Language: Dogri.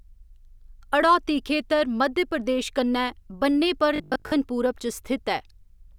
हड़ौती खेतर मध्य प्रदेश कन्नै बन्ने पर दक्खन पूरब च स्थित ऐ।